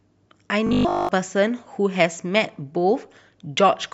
I knew a person who has met both George